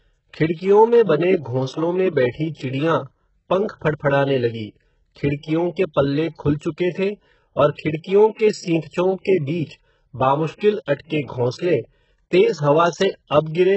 खिडक़ियों में बने, घोंसलों में बैठी चिडियां, पंख फड फडाने लगी, खिडक़ियों के पल्ले खुल चुके थे, और खिडक़ियों के सींखचों के बीच, बामुश्किल अटके घोंसले, तेज़ हवा से अब गिरे,